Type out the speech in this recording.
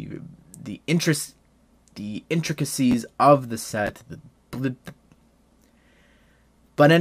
the interest, the intricacies of the set. The, the, but anyway,